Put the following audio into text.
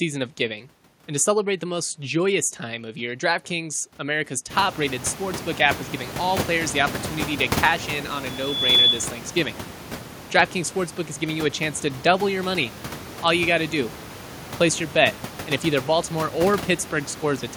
season of giving. And to celebrate the most joyous time of year, DraftKings, America's top rated sportsbook app, is giving all players the opportunity to cash in on a no brainer this Thanksgiving. DraftKings Sportsbook is giving you a chance to double your money. All you got to do, place your bet. And if either Baltimore or Pittsburgh scores a